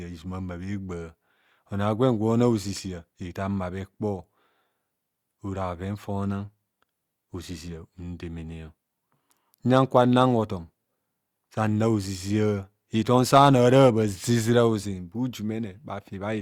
izuma mma bhegba onor agwen gwona ozizia hitar mmabhe kpor ora bhoven fona ozizia undemene uyang kwa nnang hotom sa na ozizia hotom sa bhanor ara habha zi zina ozen ba ujumene bhafi bha